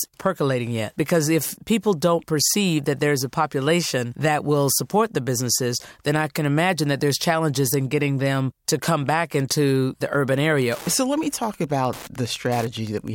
percolating yet. Because if people don't perceive that there's a population that will support the businesses, then I can imagine that there's challenges in getting them to come back into the urban area. So let me talk about the strategy that we